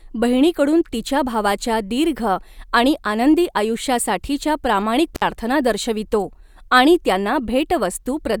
बहिणीकडून तिच्या भावाच्या दीर्घ आणि आनंदी आयु्ष्यासाठीच्या प्रामाणिक प्रार्थना दर्शवितो आणि त्यांना भेटवस्तू